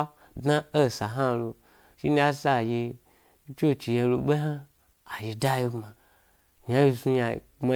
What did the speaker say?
dna ẻsa hna lo shine yasa adye chochi yelo ɓe hna a ɗye da yi gbma shna yi snu yna kuma